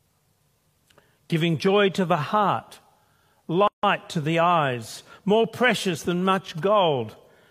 giving joy to the heart, light to the eyes, more precious than much gold,